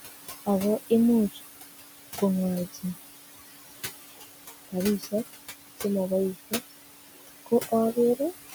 ako imuch kongalchin rapishek chekiboisyen ko agere